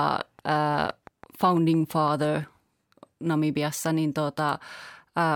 äh, founding father Namibiassa, niin tota, äh,